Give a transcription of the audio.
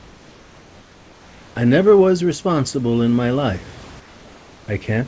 I never was responsible in my life — I can't